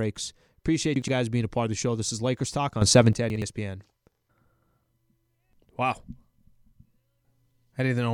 breaks. Appreciate you guys being a part of the show. This is Lakers Talk on 710 ESPN. Wow. I didn't know